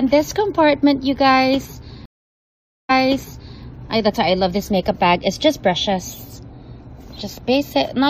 this compartment, you guys, I, that's why I love this makeup bag. It's just brushes. Just basic, not